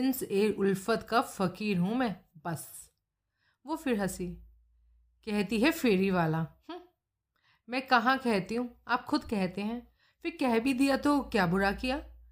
jeans ए उल्फत का फ़कीर हूँ मैं बस वो फिर हंसी कहती है फेरी वाला हम्म, मैं कहाँ कहती हूँ आप खुद कहते हैं फिर कह भी दिया तो क्या बुरा किया